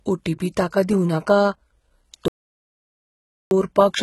OTP. ताका दिवनाका . तो चोरपाक